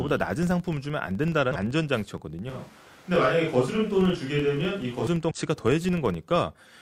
그보다 음. 낮은 상품을 주면 안 된다라는 안전 장치였거든요. 근데 만약에 거스름 돈을 주게 되면 이 거스름 가치가 더해지는 거니까